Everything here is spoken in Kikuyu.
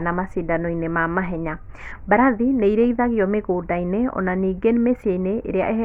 kana macindainĩ ma mahenya. Mbarathi nĩ ĩrĩithagio mĩgũndainĩ ona ningĩ mĩciĩnĩ ĩrĩa